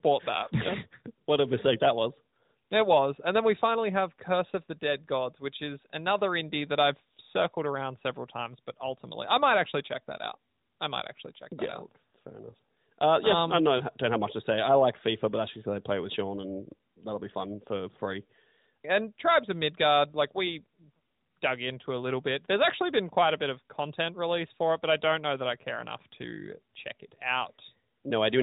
bought that. what a mistake that was. It was. And then we finally have Curse of the Dead Gods, which is another indie that I've circled around several times, but ultimately, I might actually check that out. I might actually check that yeah, out. It's fair enough. Uh, yeah, um, I don't, don't have much to say. I like FIFA, but that's because I play it with Sean, and that'll be fun for free. And Tribes of Midgard, like we dug into a little bit. There's actually been quite a bit of content release for it, but I don't know that I care enough to check it out. No, I do